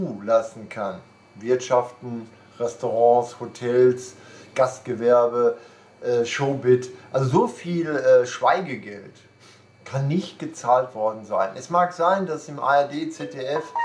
zulassen kann. Wirtschaften, Restaurants, Hotels, Gastgewerbe, äh, Showbit, also so viel äh, Schweigegeld kann nicht gezahlt worden sein. Es mag sein, dass im ARD, ZDF